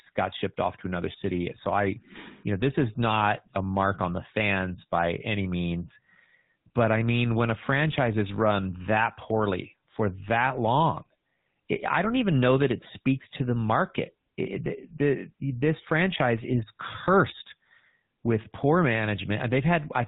got shipped off to another city. So I, you know, this is not a mark on the fans by any means, but I mean when a franchise is run that poorly for that long, it, I don't even know that it speaks to the market. It, the, the, this franchise is cursed with poor management. They've had, I